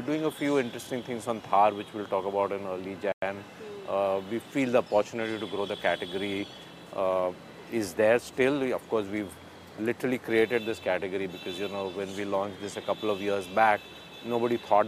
doing a few interesting things on Thar, which we'll talk about in early Jan. Uh, we feel the opportunity to grow the category uh, is there still. Of course, we've literally created this category because, you know, when we launched this a couple of years back, nobody thought